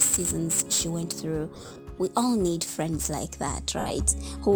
seasons she went through. We all need friends like that, right? Who